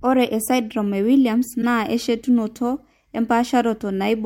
Ore esindirom eWilliams naa enchetunoto empaasharoto naibung'